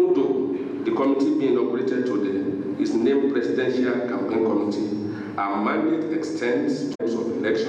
though the committee being inaugurated today is named Presidential Campaign Committee, our mandate extends to levels of elections,